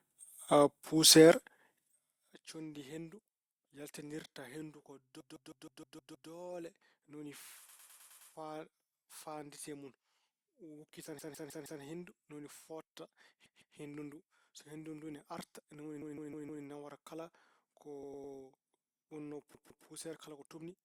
puuseer, con di hendu yal tin dirta hendu ko doole nu ni faa-faa di see mun. Uukiitana hendu nu ni fotta hendundu. Sunhindun ni arta nu ni nawara kala ko unno puuseer kala ko turni,